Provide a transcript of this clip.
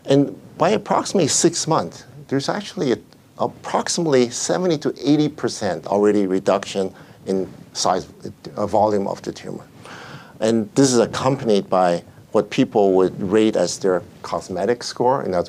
And by approximately six months, there's actually a approximately 70 to 80% already reduction in size, uh, volume of the tumor. And this is accompanied by what people would rate as their cosmetic score, in other